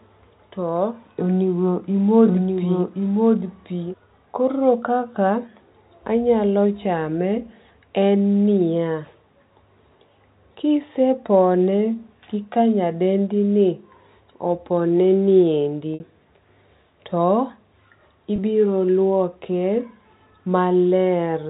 to onego imodh pi. Koro kaka anyalo chame en niya, ka isepone kaka nyadendini opone ni endi to ibiro luoke maler,